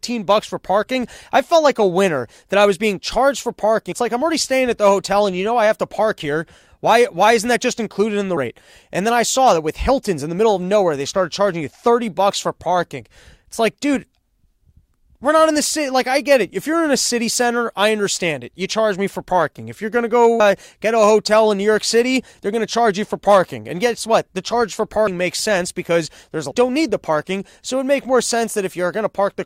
bucks for parking I felt like a winner that I was being charged for parking it's like I'm already staying at the hotel and you know I have to park here why why isn't that just included in the rate? And then I saw that with Hilton's in the middle of nowhere, they started charging you 30 bucks for parking. It's like, dude, we're not in the city. Like, I get it. If you're in a city center, I understand it. You charge me for parking. If you're going to go uh, get a hotel in New York City, they're going to charge you for parking. And guess what? The charge for parking makes sense because there's a don't need the parking. So it would make more sense that if you're going to park the